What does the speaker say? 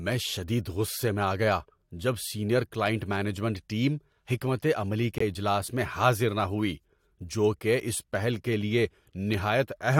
میں شدید غصے میں آ گیا جب سینئر کلائنٹ مینجمنٹ ٹیم حکمت عملی کے اجلاس میں حاضر نہ ہوئی جو کہ اس پہل کے لیے نہایت اہم